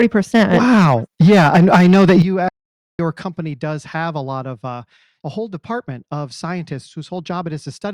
40%. Wow. Yeah. And I know that you your company does have a lot of, uh, a whole department of scientists whose whole job it is to study